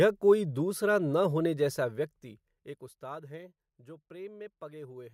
यह कोई दूसरा न होने जैसा व्यक्ति, एक उस्ताद हैं, जो प्रेम में पगे हुए